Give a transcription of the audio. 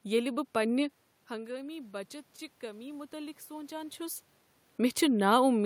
ییٚلہ بہٕ پننہ ہنگٲمی بچتٕ چہِ کٔمی متعلق سونچان چھس مےٚ چھ نا